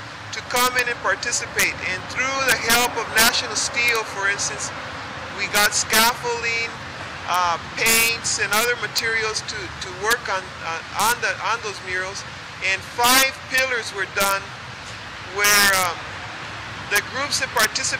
to come in and participate. And through the help of National Steel, for instance, we got scaffolding, uh, paints, and other materials to, to work on, uh, on, the, on those murals. And five pillars were done where um, the groups that participated